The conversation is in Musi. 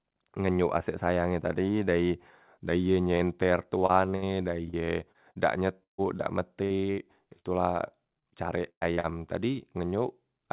ngenyuk asek sayangnye tadi dayi dayi ye nyenter tuan e, dari ye dak nyetuk, dak metik, itu la carek ayam tadi ngeyuk